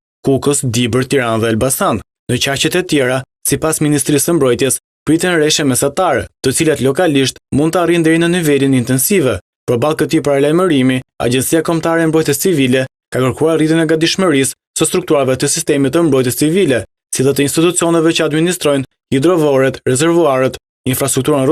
Kukës, Dibër, Tiranë dhe Elbasan. Në qarqet e tjera, sipas Ministrisë së Mbrojtjes, pritën reshe mesatare, të cilat lokalisht mund të arrin deri në nivelin intensive. Për ballë këtij paralajmërimi, Agjencia Kombëtare e Mbrojtjes Civile ka kërkuar rritjen e gatishmërisë së strukturave të sistemit të mbrojtjes civile, si dhe të institucioneve që administrojnë hidrovoret, rezervuarët, infrastrukturën